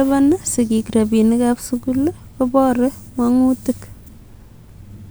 sigiik rapinik ap sugul kopore mongutik